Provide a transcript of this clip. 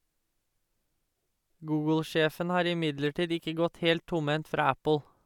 Google-sjefen har imidlertid ikke gått helt tomhendt fra Apple.